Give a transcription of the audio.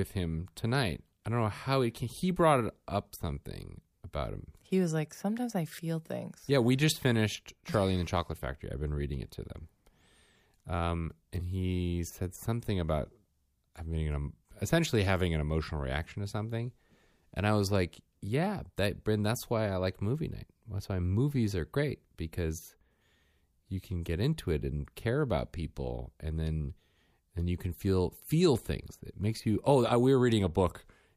with him tonight I don't know how he can. He brought up something about him. He was like, sometimes I feel things. Yeah, we just finished Charlie and the Chocolate Factory. I've been reading it to them. Um, and he said something about having an, essentially having an emotional reaction to something. And I was like, yeah, that Bryn, that's why I like movie night. That's why movies are great because you can get into it and care about people and then and you can feel feel things. It makes you oh, we were reading a book